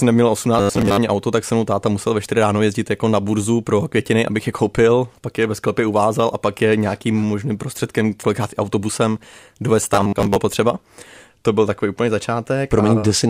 neměl 18, že jsem neměl ani auto, tak se mu táta musel ve 4 ráno jezdit jako na burzu pro květiny, abych je koupil, pak je ve sklepě uvázal a pak je nějakým možným prostředkem, kolikrát autobusem, dovést tam, kam bylo potřeba. To byl takový úplně začátek. Promiň, a... kde jsi